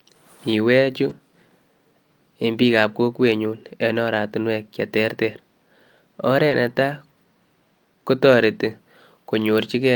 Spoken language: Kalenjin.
midweek chuu en biik ab kokweet nyuun en biik che terter oret ne tai ko taretii konyorjingei